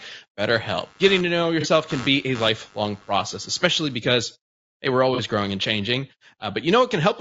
BetterHelp. Getting to know yourself can be a lifelong process, especially because hey, we're always growing and changing. Uh, but you know what can help